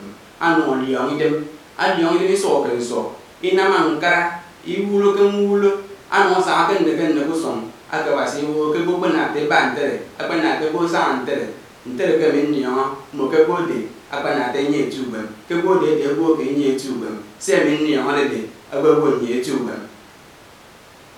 ánún álíóñó ídém, álíóñó ídém ísùhò ké ñsu, ínàmà ñkárá. íwuìlòké ñwúló ánùñ ásáñá ké ñnéké ñneké ùsùñ áké Áwásí àwóhó ké ágwò ákpéná áté ábá ñtété, ákpénà àté ágwò ásáñá ñtéré, ñtéré ké ámí ñníóñó mmò k’agwò ádé ákpéná átéyié étí úgwém, ágwò ádé ádé ágwò ké yìéhé étí ùgwém, sé ámí ñníóñó ádédè ágwò ányíéñé étí ùgwém.